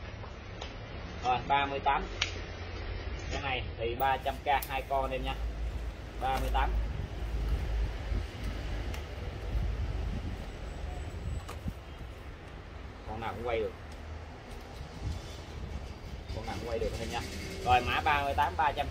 rồi 38 cái này thì 300k hai con em nha 38 con nào cũng quay được con nào cũng quay được em nha rồi mã 38 300k